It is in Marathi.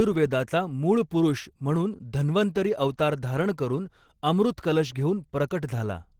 आयुर्वेदाचा मूळ पुरुष म्हणून धन्वन्तरी अवतार धारण करून अमृतकलश घेऊन प्रकट झाला.